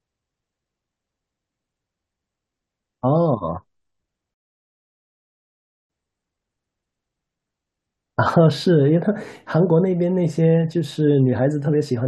哦，啊，是因为他韩国那边那些就是女孩子特别喜欢